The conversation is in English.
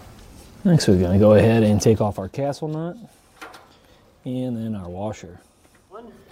Next we're going to go ahead and take off our castle nut and then our washer.